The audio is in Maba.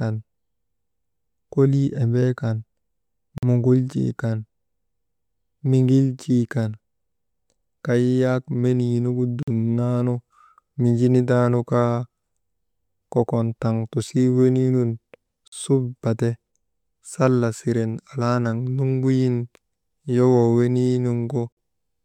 kan kolii embee kan, muŋuljii kan, miŋgiljii kan, kay yak miniinugu dumnaan miji nindaanu kaa kokon taŋtisii weniinun subbade salla siren alaanaŋ nuŋguyin yowoo weniinuŋgu